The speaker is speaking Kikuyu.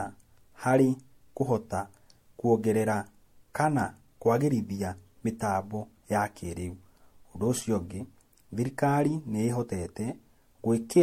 harĩ kũhota kuongerera kana kwagĩrithia mĩtambo ya kĩrĩu. Ũndũ ũcio ũngĩ, thirikari nĩ ĩhotete gwĩkĩra